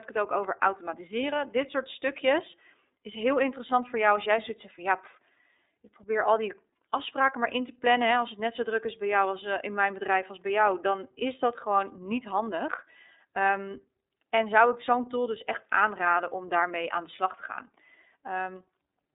ik het ook over automatiseren. Dit soort stukjes is heel interessant voor jou als jij zoiets zegt van ja, ik probeer al die afspraken maar in te plannen. Hè. Als het net zo druk is bij jou als eh, in mijn bedrijf als bij jou, dan is dat gewoon niet handig. Ehm, en zou ik zo'n tool dus echt aanraden om daarmee aan de slag te gaan. Um,